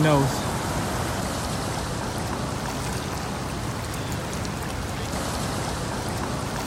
knows